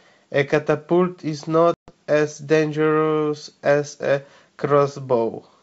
A catapult is not as dangerous as a crossbow